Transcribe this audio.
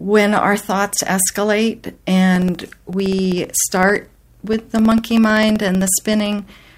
when our thoughts escalate and we start with the monkey mind and the spinning